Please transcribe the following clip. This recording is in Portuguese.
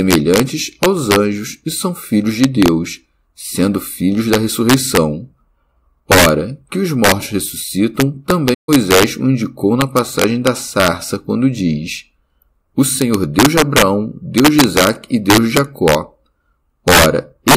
semelhantes aos anjos e são filhos de Deus, sendo filhos da ressurreição. Ora, que os mortos ressuscitam, também Moisés o indicou na passagem da sarça, quando diz: O Senhor Deus de Abraão, Deus de Isaac e Deus de Jacó Ora, ele